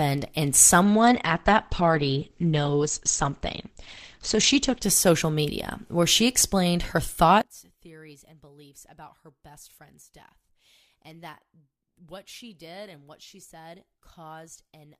and someone at that party knows something. So she took to social media, where she explained her thoughts, theories, and beliefs about her best friend's death, and that what she did and what she said caused an